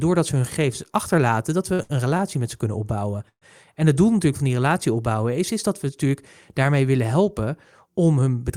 doordat ze hun gegevens achterlaten, dat we een relatie met ze kunnen opbouwen. En het doel natuurlijk van die relatie opbouwen is, is dat we natuurlijk daarmee willen helpen om hun